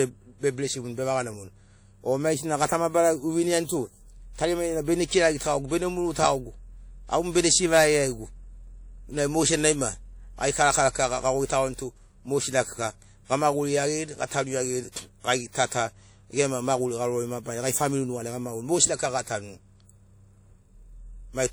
be blesimuni bevaga namomuni o maigesina gatama barai uviniani tu tarimarima na begene kiragi tagogu bene muru tagogu au mo bene sivarai iagigu nai mogesina naima gai karakara kika gagoitagoni tu mogesina kika gamaguri iagirini gatanu iagirini gai ta ta gema maguri garori mabarari nai gai famili nuganai gamagurini mogesin kika gatanuni mai